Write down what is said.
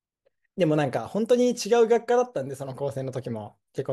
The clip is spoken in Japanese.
でもなんか本当に違う学科だったんで、その高専の時も結構